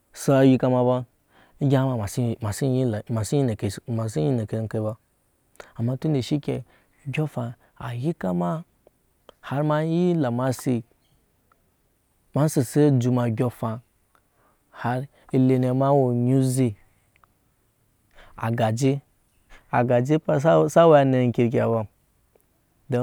Sa yika ema ba ema si nyi neke enke ba amma tunde shike odyɔŋ afaŋ a yika ema har ema nyi lamasi ema sese ejut ema odyɔŋ har ile ne ema owe onyi eze gaj agaje sai we anit enkrki afa